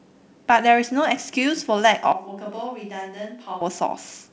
but there is no excuse for lack of workable redundant power source